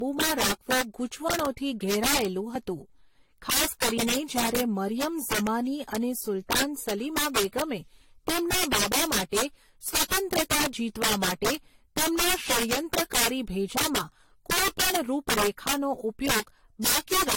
કાબૂમાં રાખવો ગૂંચવણોથી ઘેરાયેલું હતું, ખાસ કરીને જ્યારે મરિયમ ઝમાની અને સુલતાન સલીમા બેગમે તેમના બાબા માટે સ્વતંત્રતા જીતવા માટે તેમના ષડ્યંત્રકારી ભેજામાં કોઈ પણ રૂપરેખાનો ઉપયોગ બાકી